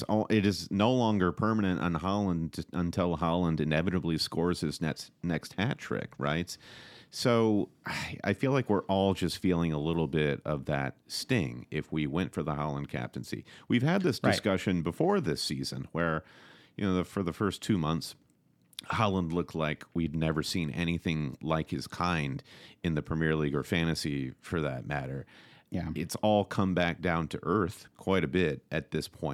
all it is no longer permanent on haaland until haaland inevitably scores his next next hat trick right so I feel like we're all just feeling a little bit of that sting if we went for the Haaland captaincy. We've had this discussion right. before this season where, you know, the, for the first two months Haaland looked like we'd never seen anything like his kind in the Premier League or fantasy for that matter. Yeah. It's all come back down to earth quite a bit at this point,